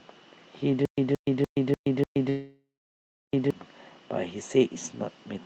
he do but he said it's not